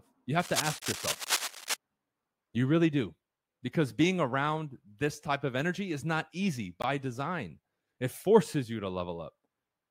You have to ask yourself. You really do. Because being around this type of energy is not easy by design. It forces you to level up.